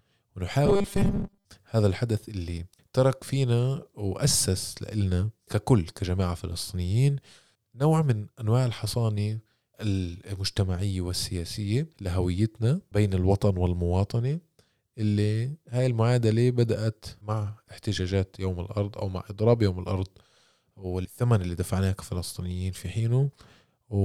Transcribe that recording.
ونحاول فهم هذا الحدث اللي ترك فينا وأسس لإلنا ككل كجماعة فلسطينيين نوع من أنواع الحصانة المجتمعية والسياسية لهويتنا بين الوطن والمواطنة اللي هاي المعادلة بدأت مع احتجاجات يوم الأرض أو مع إضراب يوم الأرض والثمن اللي دفعناه كفلسطينيين في حينه